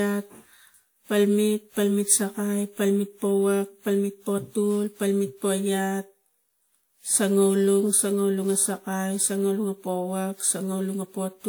palmet, palmet, skai, palmet powak, palmet potul, palmet poiat sangaulong. Sangaulong na sakai, sangaulong a powak sangaulong a potul,